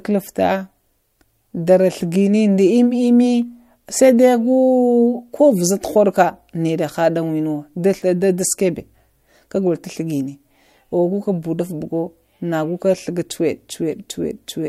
kuluf ta, dara ghogoni da əmmə əmmə umnŋədiya ko vhaza tohoɗoka ha ɗa wenuwa, sai da sukweɓe agolo to ghlognə nago ka ɓuduf ɓugo na goka, nago ka ghngo cuwaɗe cuwaɗe